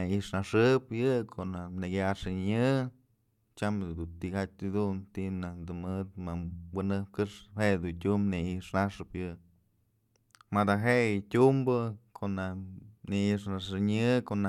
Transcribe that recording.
na'ayxnaxëp yë ko'o nak nëkyaxanyë tyam dun tijatyë dun ti'i najk dun mëdë mam wi'injëp këxpë je'e dun tyum na'ayxnaxëp yë madaje'e yë tyumbë ko'o naj na'ayxnaxanyë ko'o